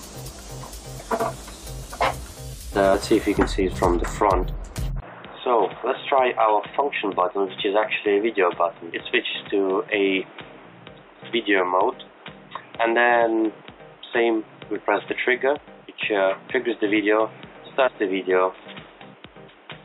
The, uh, let's see if you can see it from the front. So let's try our function button, which is actually a video button. It switches to a video mode and then same, we press the trigger, which uh, triggers the video, starts the video.